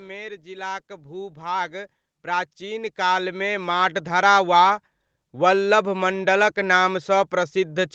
जिलाक भू भाग प्राचीन कालमे माडधरा वा वल्लभमण्डलक नामसँ प्रसिद्ध